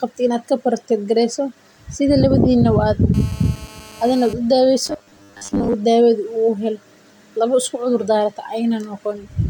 si adhiga aad udaweyso.